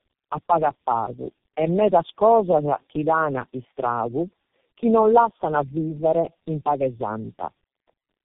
a pagu a pagu, e medas cosas chi dan istragu, chi non lassan vivere in paghe santa,